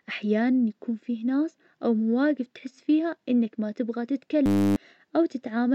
أحياناً يكون فيه ناس أو مواقف تحس فيها إنك ما تبغى تتكلم, أو تتعامل